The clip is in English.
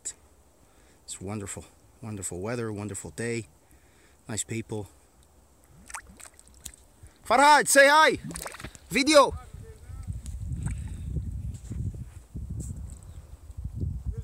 it. It's wonderful. Wonderful weather, wonderful day. Nice people. Farhad, say hi! Video!